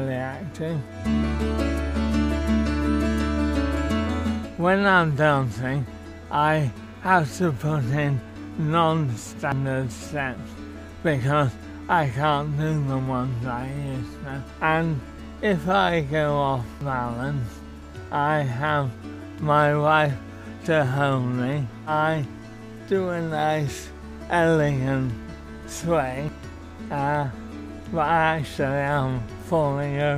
active. When I'm dancing, I have to put in non-standard steps because I can't do the ones I used to. And if I go off balance, I have my wife to hold me. I do a nice, elegant sway uh, but I actually am falling